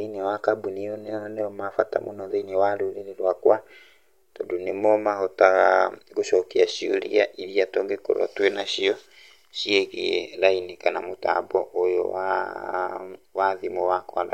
thĩiniĩ wa kambũni ĩyo nĩo nĩo mabata mũno thĩiniĩ wa rũrĩrĩ rwakwa, tondũ nĩmo mahotaga gũcokia ciũria iria tũngĩkorwo twĩnacio, ciĩgiĩ raini kana mũtambo ũyũ waa, wa thimũ wa